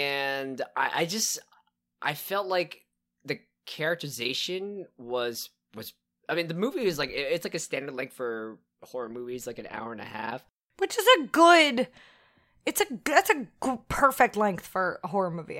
and I, I just I felt like characterization was was I mean the movie is like it's like a standard length for horror movies, like an hour and a half, which is a good. It's a that's a g- perfect length for a horror movie.